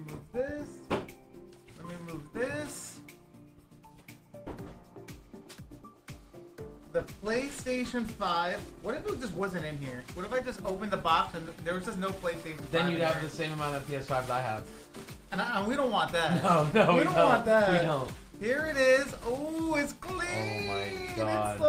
move this. Let me move this. The PlayStation 5. What if it just wasn't in here? What if I just opened the box and there was just no PlayStation Then you'd have there? the same amount of PS5s I have. And, I, and, we don't want that. No, no, we, we don't, don't want that. We don't. Here it is. Oh, it's clean. Oh my god. It's